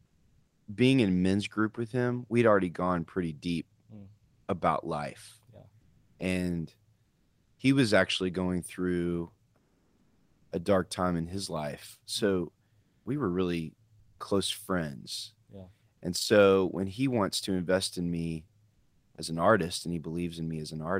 Being in men's group with him, we'd already gone pretty deep mm. about life, yeah. and he was actually going through a dark time in his life. So we were really close friends. Yeah. And so when he wants to invest in me as an artist and he believes in me as an